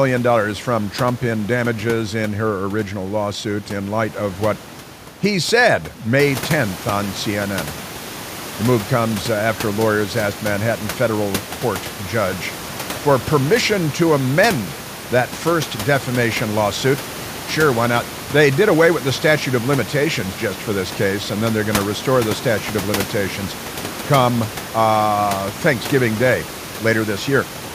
million from Trump in damages in her original lawsuit in light of what he said May 10th on CNN. The move comes after lawyers asked Manhattan federal court judge for permission to amend that first defamation lawsuit. Sure, why not? They did away with the statute of limitations just for this case, and then they're going to restore the statute of limitations come uh, Thanksgiving Day later this year.